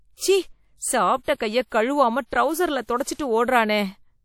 ச்சீ, சாப்பிட்ட கைய கழுவாம ட்ரவுசர்ல தொடச்சிட்டு ஓடுறானே.